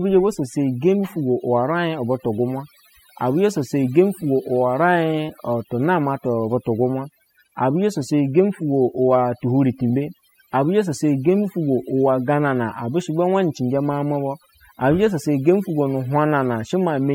bi zhebo shiso iyi gembe uwe rai butu gumna abi zhe bo soso yi gembi ewo tu hevi tumbe bisosoyi gembi fu uwa gana na abushe ba wanne cinjemawu mubu ebi xhe bososo uhenna she ma